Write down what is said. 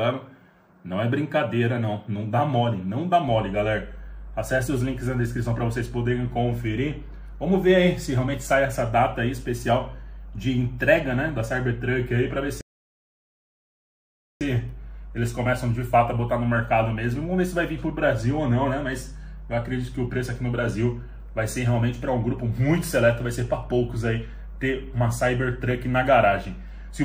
Não é brincadeira, não. Não dá mole, não dá mole, galera. Acesse os links na descrição para vocês poderem conferir. Vamos ver aí se realmente sai essa data aí especial de entrega, né, da Cybertruck aí, para ver se eles começam de fato a botar no mercado mesmo. Vamos ver se vai vir para o Brasil ou não, né, mas eu acredito que o preço aqui no Brasil vai ser realmente para um grupo muito seleto, vai ser para poucos aí ter uma Cybertruck na garagem. Se